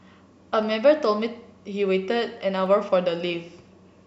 a member told me he waited an hour for the lift